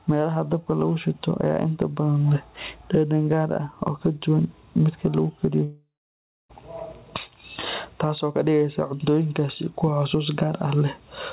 Meelaha dabka lagu shito ayaa inta badan leh dhadhan gaar ah oo ka duwan midka lagu kariyo taasoo ka dhigeysa cuntooyinkaasi kuwo xusuus gaar ah leh